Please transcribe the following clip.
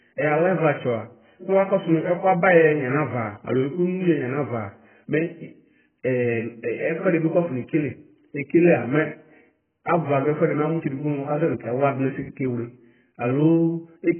ɛyala ɛvlatsɔa kʋ akɔsʋ nʋ ɛkʋ aba yenʋ yanava alo ɛkʋ emʋ ye nʋ yanava mɛ ɛkʋɛdi dʋ kʋwafɔnekele ekelea mɛ avla dʋ ɛfʋɛdi mɛ amʋ nʋ ɔkazɔyɛ nʋ kɛwladʋ nɛsɛ kekewle alo